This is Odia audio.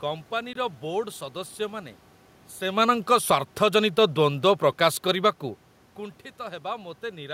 କମ୍ପାନୀର ବୋର୍ଡ ସଦସ୍ୟମାନେ ସେମାନଙ୍କ ସ୍ୱାର୍ଥଜନିତ ଦ୍ୱନ୍ଦ୍ୱ ପ୍ରକାଶ କରିବାକୁ କୁଣ୍ଠିତ ହେବା ମୋତେ